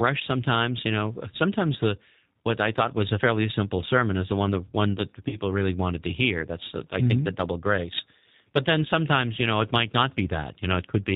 rushed sometimes. You know, sometimes the what I thought was a fairly simple sermon is the one the one that the people really wanted to hear. That's I think mm-hmm. the double grace. But then sometimes you know it might not be that. You know, it could